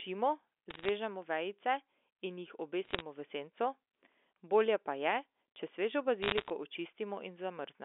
sušimo, zvežemo vejice in jih obesimo v senco, bolje pa je, če svežo baziliko očistimo in zamrznemo.